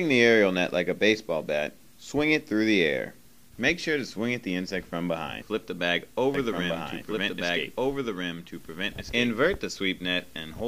the aerial net like a baseball bat, swing it through the air. Make sure to swing at the insect from behind. Flip the bag over the rim to prevent escape. Invert the sweep net and hold